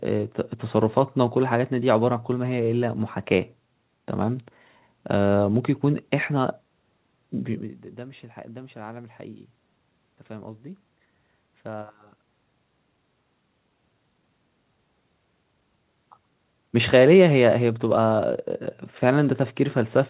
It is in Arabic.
وتصرفاتنا وكل حاجاتنا دي عبارة عن كل ما هي إلا محاكاة تمام آه ممكن يكون احنا ب- ده ده مش الح... ده مش العالم الحقيقي انت فاهم قصدي فمش خيالية هي هي بتبقى آه، فعلا ده تفكير فلسفي